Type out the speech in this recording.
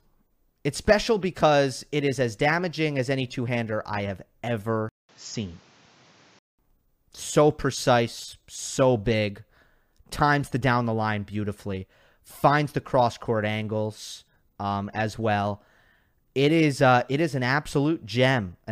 It's special because it is as damaging as any two hander I have ever seen. So precise, so big, times the down the line beautifully, finds the cross court angles um, as well. It is uh, it is an absolute gem,